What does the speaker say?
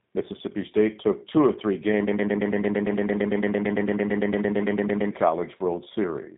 Mississippi State took two of three games College World Series.